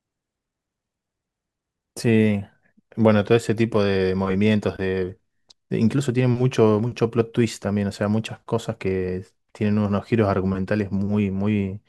Sí. Bueno, todo ese tipo de movimientos, de, de- incluso tienen mucho, mucho plot twist también, o sea, muchas cosas que tienen unos giros argumentales muy, muy.